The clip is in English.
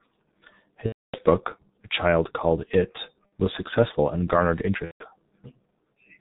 His book, "A Child Called It", was successful and garnered interest.